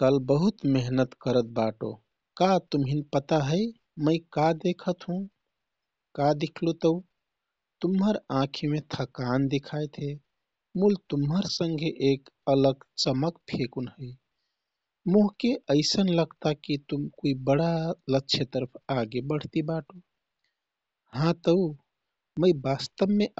बहुत मेहनत करत बाटो। का तुमहिन पता है, मै का देखत हुँ? "का दिख्लो तौ ?" तुम्हर आँखिमे थकान दिखाइत हे, मूल तुम्हर सँघे एक अलग चमक फेकुन है। मोहके यैसन लग्ता कि तुम कुइ बडा लक्ष्य तर्फ आगे बढती बाटो।" " हाँ तौ। मै बास्तबमे